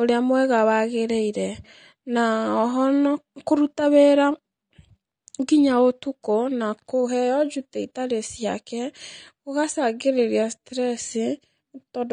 ũrĩa mwega wagĩrĩire, na o ho kũruta wĩra nginya ũtukũ na kũheo duty itarĩ ciake, gũgacangĩria stress tondũ